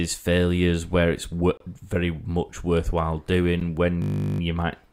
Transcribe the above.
failures, where it's wor- very much worthwhile doing, when you might